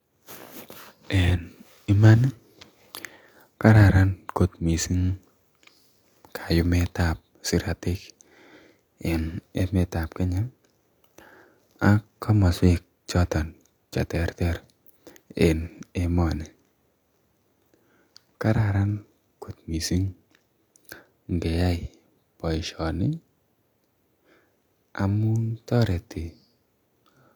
En iman ih kararan kot missing kayumetab siratik en emeetab Kenya ak kamoswek choton cheterter, en emoni, Karan kot missing ingeyai boisioni amuun toreti ,